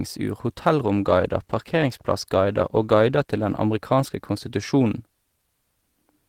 hotellromguider, parkeringsplassguider og guider til den amerikanske konstitusjonen.